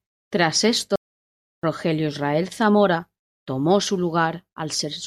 Tras esto Rogelio Israel Zamora tomó su lugar al ser su